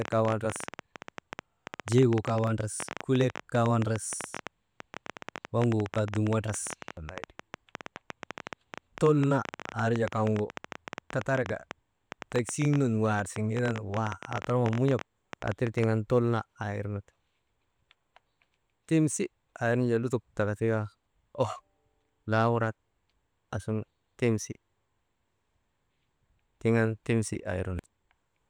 kaa wandras, jik gu kaa wandras kulek kaa wandras, waŋgu kaa dum wandras ann naa ti, tulna aa irnu jaa kaŋgu tatarka tek siŋ nun war siŋ indan wa aa torŋoo mun̰ok aa tir tiŋ andaka tulna aa irnu ti, timsi aa irnu jaa lutok taka tika, wo laa wuran timsi, tiŋ an timsi aa irnu ti.